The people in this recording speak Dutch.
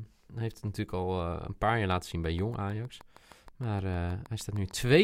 hij heeft het natuurlijk al eh, een paar jaar laten zien bij jong Ajax. Maar hij staat nu tweede